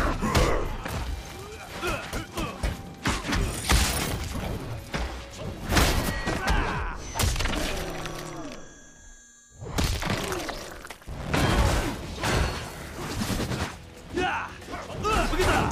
야! 어, 어,